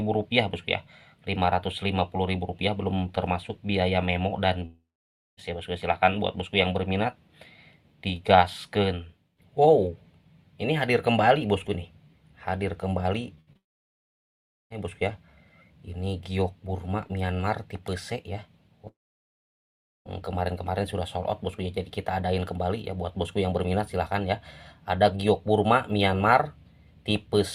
rupiah bosku ya ribu rupiah belum termasuk biaya memo dan ya bosku silahkan buat bosku yang berminat digaskan wow ini hadir kembali bosku nih hadir kembali ya bosku ya ini giok burma Myanmar tipe C ya wow yang kemarin-kemarin sudah sold out bosku ya jadi kita adain kembali ya buat bosku yang berminat silahkan ya ada giok burma Myanmar tipe